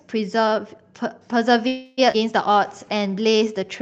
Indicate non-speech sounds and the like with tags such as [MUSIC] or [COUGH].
[UNINTELLIGIBLE] persevered against the odds and blazed the trail